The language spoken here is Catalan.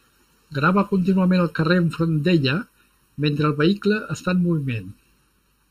Grava contínuament el carrer enfront d'ella mentre el vehicle està en moviment.